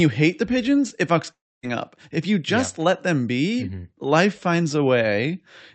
you hate the pigeons, it fucks up. If you just yeah. let them be, mm-hmm. life finds a way.